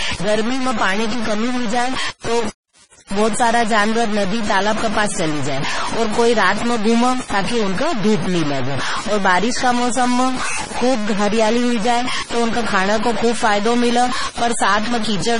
गरमी में पाने की कमी हुई जाये तो बहुत सारा जानवर नदी तालाब का पास चली जाये। और कोई रात में घुमा ताकि उनका धूप नी लगे। और बारिश का मोसम में खुब हरियाली हुई जाये तो उनका खाना को खुब फाइदो मिले। पर साथ में कीचड